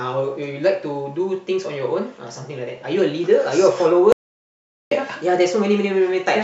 you you like to do things on your own or something like that are you a leader are you a follower like that ya there's so many many many many types